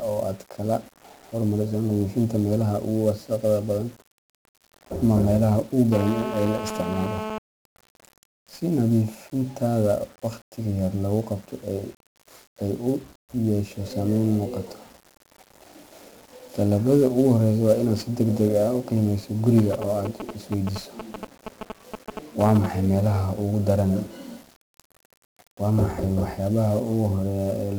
oo aad kala hormariso nadiifinta meelaha ugu wasakhda badan ama meelaha ugu badan ee la isticmaalo, si nadiifintaada waqti yar lagu qabto ay u yeesho saameyn muuqata. Tallaabada ugu horreysa waa inaad si degdeg ah u qiimeyso guriga oo aad isweydiiso: “Waa maxay meelaha ugu darani? Waa maxay waxyaabaha ugu horreeya ee la